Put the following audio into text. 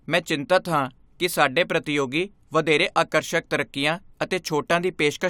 ਮੈਂ ਚਿੰਤਤ ਹਾਂ ਕਿ ਸਾਡੇ ਪ੍ਰਤੀਯੋਗੀ ਵਧੇਰੇ ਆਕਰਸ਼ਕ ਤਰੱਕੀਆਂ ਅਤੇ ਛੋਟਾਂ ਦੀ ਪੇਸ਼ਕਸ਼